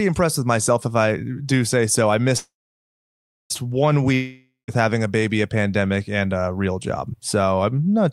impressed with myself if I do say so. I missed one week with having a baby, a pandemic, and a real job. So I'm not